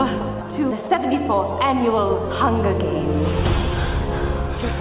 to the 74th annual Hunger Games. It's your